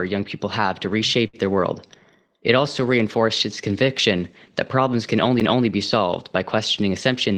young people have to reshape their world. It also reinforced his conviction that problems can only be solved by questioning assumptions